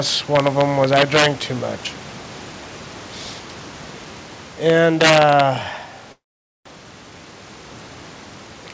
yes, one of them was I drank too much. And, uh,